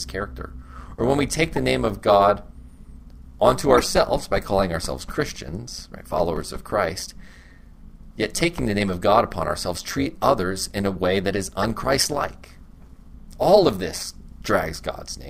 character, or when we take the name of God onto ourselves by calling ourselves Christians, right, followers of Christ, yet taking the name of God upon ourselves, treat others in a way that is unchristlike. All of this drags God's